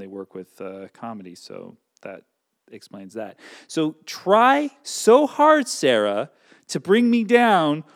they work with uh, comedy. So that explains that. So try so hard, Sarah, to bring me down